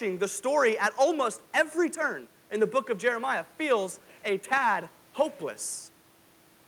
The story at almost every turn in the book of Jeremiah feels a tad hopeless.